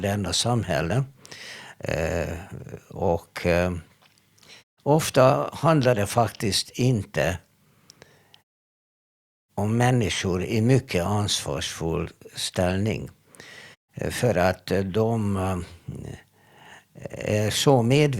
moderna samhällen. Eh, och eh, ofta handlar det faktiskt inte om människor i mycket ansvarsfull ställning. För att eh, de eh, är så